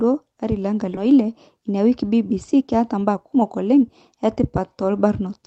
2016 ina wiki BBC Ketaa mbaa kumok oleng etipat tobarnot.